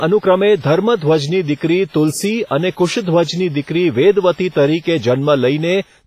અનુક્રમે ધર્મધ્વજની દીકરી તુલસી અને કુશધ્વજની દીકરી વેદવતી તરીકે જન્મ લઈને